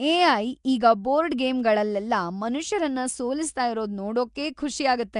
AI. ಈಗ board ಗೇಮ್‌ಗಳಲ್ಲೆಲ್ಲ ಮನುಷ್ಯರನ್ನ ಸೋಲಿಸ್ತಾ ಇರೋದ್ ನೋಡೋಕ್ಕೆ ಖುಷಿ ಆಗತ್ತೆ.